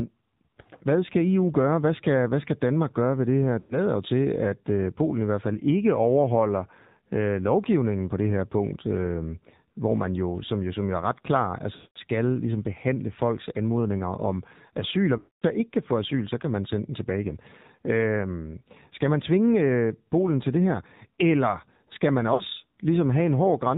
hvad skal EU gøre? Hvad skal, hvad skal Danmark gøre ved det her? lader jo til, at øh, Polen i hvert fald ikke overholder øh, lovgivningen på det her punkt. Øh, hvor man jo, som jo, som jo er ret klar, altså skal ligesom behandle folks anmodninger om asyl, og så ikke kan få asyl, så kan man sende den tilbage igen. Øhm, skal man tvinge øh, Polen til det her, eller skal man også ligesom have en hård grænse?